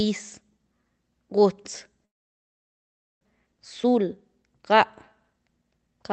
gris, gutz, zul, ngá,